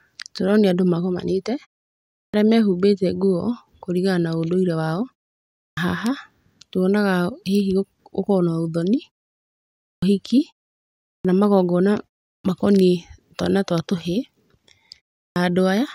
tũronio andũ magomanĩte harĩa mehumbĩte nguo kũringana na ũndũire wao, nahaha tuonaga hihi gũkorwo na ũthoni, ũhiki, kana magongona makoniĩ twana na tũhĩĩ, andũ aya